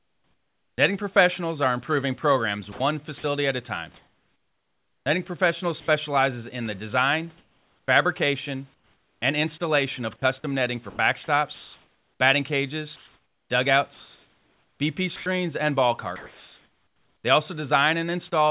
Netting professionals are improving programs one facility at a time. Netting Professionals specializes in the design, fabrication, and installation of custom netting for backstops, batting cages, dugouts, BP screens, and ball carts. They also design and install